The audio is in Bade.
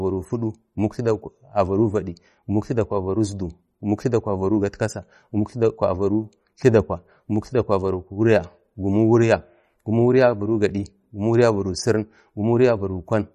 avaro fudu, gumuk tladakwa, avaro vad, gumuk tladakwa avaro isdu, gumuk tladakwa avaro gatkasa, gumuk tladakwa avaro tladakwa. gumuk avaro wlya, gumuk wulya, gumuk wulya avaro gadi, gumuk wulya avaro sirin, gumuk wulya avaro kwan,